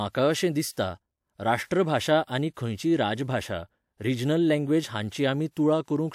म्हाका अशें दिसता, राष्ट्रभाशा आनी खंयचीय राजभाशा, रिजनल लँग्वेज हांची आमी तुळा करूंक